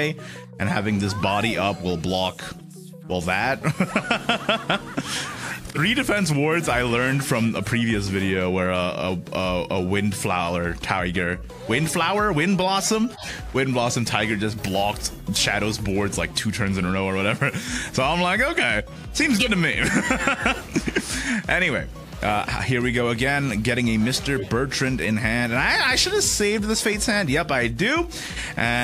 and having this body up will block, well, that. Three defense wards I learned from a previous video where a, a, a windflower tiger, windflower, wind blossom, wind blossom tiger just blocked Shadow's boards like two turns in a row or whatever. So I'm like, okay, seems good to me. anyway. Uh, here we go again, getting a Mr. Bertrand in hand. And I, I should have saved this Fate's hand. Yep, I do. And